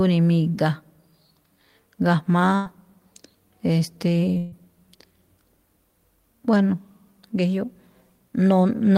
ne̱ mi̱ga̱ ga̱jma̱á, e̱ste̱e̱, bueno, gejyoꞌ no-